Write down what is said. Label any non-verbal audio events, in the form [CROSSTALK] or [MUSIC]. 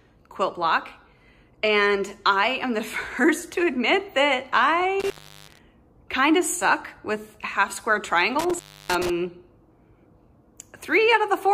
quilt block. And I am the [LAUGHS] first to admit that I kind of suck with half square triangles. Um, three out of the four